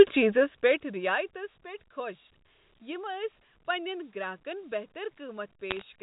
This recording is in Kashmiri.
چیزس پٮ۪ٹھ رعایتس پٮ۪ٹھ خۄش ، یم ٲسہِ پنین گراہكن بہتر قۭمتھ پیش